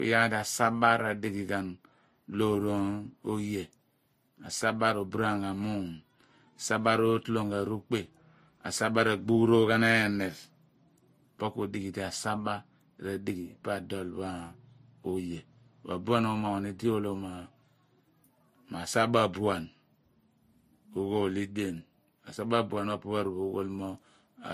iyaar di asaba radi ighi ghan loor oye saba roburaam ghan muum saba rorolom ghan rukpe, asaba ragburogh ghan ehnii opo ku odighe di asaba pho radighi pa adol pho oye ku abuan omoogh odi oghol mu asaba buan ughol li dien asaba abuan pho opo aru bo bidi nghol mo